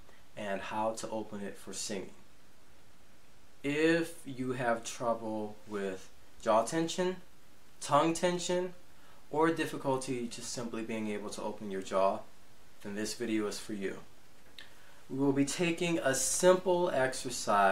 and how to open it for singing. If you have trouble with jaw tension, tongue tension, or difficulty just simply being able to open your jaw, then this video is for you. We will be taking a simple exercise